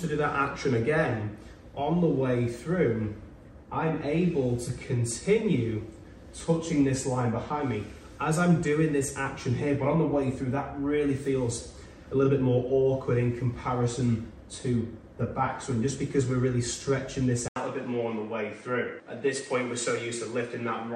to do that action again on the way through, I'm able to continue touching this line behind me. As I'm doing this action here, but on the way through, that really feels a little bit more awkward in comparison to the back swing, just because we're really stretching this out a bit more on the way through. At this point, we're so used to lifting that